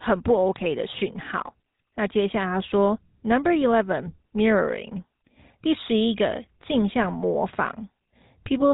很不 OK 的讯号。那接下来他说，Number eleven mirroring，第十一个镜像模仿。People